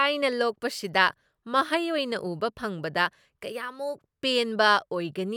ꯀꯥꯏꯅ ꯂꯣꯛꯄꯁꯤꯗ ꯃꯍꯩ ꯑꯣꯏꯅ ꯎꯕ ꯐꯪꯕꯗ ꯀꯌꯥꯃꯨꯛ ꯄꯦꯟꯕ ꯑꯣꯏꯒꯅꯤ